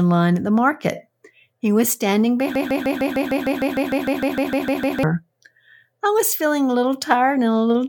in line at the market. He was standing behind forever. I was feeling a little tired and a little